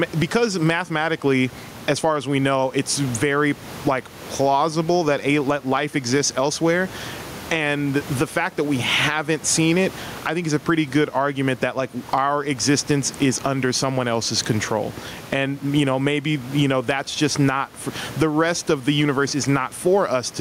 because mathematically as far as we know, it's very like plausible that a let life exists elsewhere. And the fact that we haven't seen it, I think, is a pretty good argument that like our existence is under someone else's control. And you know, maybe you know that's just not for, the rest of the universe is not for us to